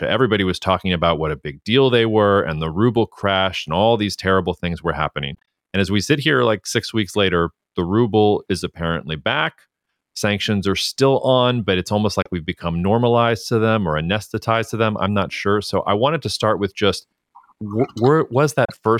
everybody was talking about what a big deal they were, and the ruble crashed, and all these terrible things were happening. And as we sit here, like six weeks later, the ruble is apparently back. Sanctions are still on, but it's almost like we've become normalized to them or anesthetized to them. I'm not sure. So I wanted to start with just were, was that first